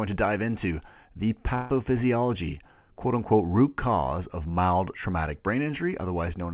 going to dive into the pathophysiology, quote unquote, root cause of mild traumatic brain injury, otherwise known